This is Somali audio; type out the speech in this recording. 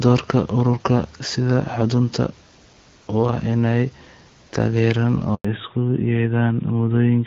doorka ururada sida xudunta u ah inay taageeraan oo isugu yeedhaan moodooyinka